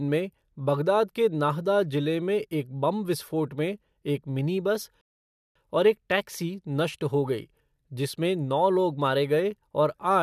में, बगदाद के नाहदा जिले में एक बम विस्फोट में एक मिनी बस और एक टैक्सी नष्ट हो गई, जिसमें नौ लोग मारे गए और